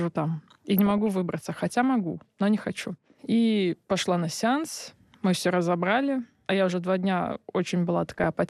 там. И не могу выбраться, хотя могу, но не хочу. И пошла на сеанс, мы все разобрали, а я уже два дня очень была такая